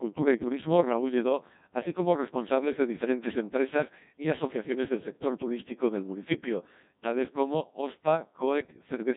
Cultura y Turismo, Raúl Lledó, así como responsables de diferentes empresas y asociaciones del sector turístico del municipio, tales como OSPA, COEC, Cerveza